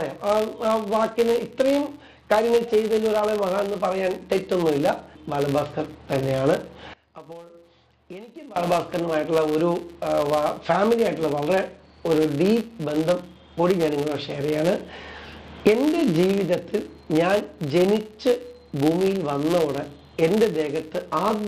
പറയാം ആ ആ വാക്കിന് ഇത്രയും കാര്യങ്ങൾ ചെയ്തതിൽ ഒരാളെ മഹാൻ എന്ന് പറയാൻ തെറ്റൊന്നുമില്ല ബാലഭാസ്കർ തന്നെയാണ് അപ്പോൾ എനിക്കും ബാലഭാസ്കറിനുമായിട്ടുള്ള ഒരു ഫാമിലി ആയിട്ടുള്ള വളരെ ഒരു ഡീപ്പ് ബന്ധം കൂടി ഞാൻ നിങ്ങളോട് ഷെയർ ചെയ്യാണ് എൻ്റെ ജീവിതത്തിൽ ഞാൻ ജനിച്ച് ഭൂമിയിൽ വന്ന ഉടൻ എൻ്റെ ദേഹത്ത്